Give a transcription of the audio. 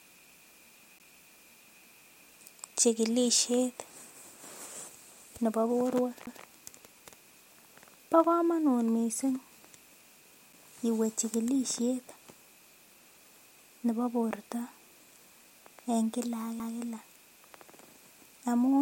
chigilisiet nebo borwek bo komonut missing iwe chigilisiet nebo borto en kila ak kila amun